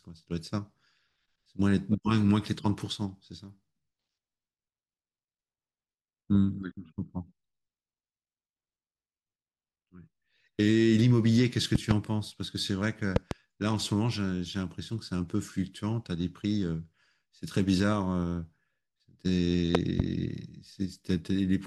quoi. Ça doit être ça. C'est moins, les- moins, moins que les 30%, c'est ça? Hmm. Ouais, je comprends. Ouais. Et l'immobilier, qu'est-ce que tu en penses? Parce que c'est vrai que là, en ce moment, j'ai j'ai l'impression que c'est un peu fluctuant. Tu as des prix, euh, c'est très bizarre. euh, des- c'est- t'as- t'as- les